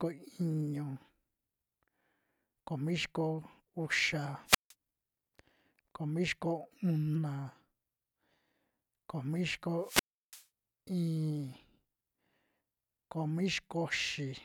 iñu, komi xiko uxa, komi xiko una, komi xiko i'in, komi xiko uxi.